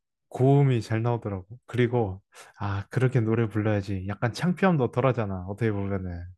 고음이 잘 나오더라고. 그리고, 아, 그렇게 노래 불러야지 약간 창피함도 덜하잖아. 어떻게 보면은.